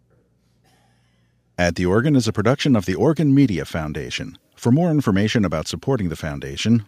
At the Organ is a production of the Organ Media Foundation. For more information about supporting the foundation,